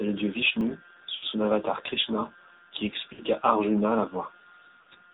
le dieu Vishnu, sous son avatar Krishna, qui explique à Arjuna la voie.